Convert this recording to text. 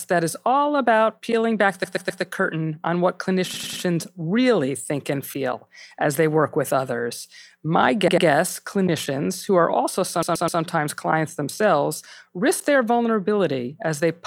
that is all about peeling back the curtain on what clinicians really think and feel as they work with others. My guests, clinicians, who are also sometimes clients themselves, risk their vulnerability as they